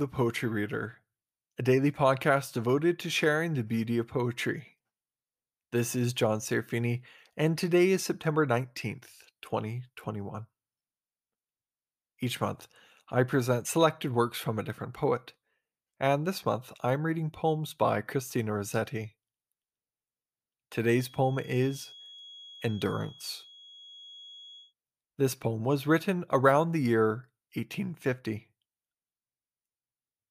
The Poetry Reader, a daily podcast devoted to sharing the beauty of poetry. This is John Serafini, and today is September 19th, 2021. Each month, I present selected works from a different poet, and this month I'm reading poems by Christina Rossetti. Today's poem is Endurance. This poem was written around the year 1850